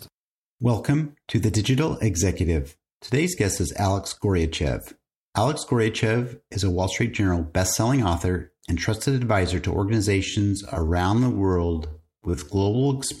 Welcome to the Digital Executive. Today's guest is Alex Goryachev. Alex Goryachev is a Wall Street Journal best-selling author and trusted advisor to organizations around the world with global